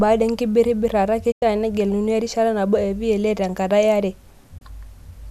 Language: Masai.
baada enkibirribirata, keishaa negeluni erishata nabo e VLE tenkata e are